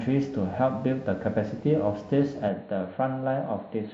countries to help build the capacity of states at the front line of this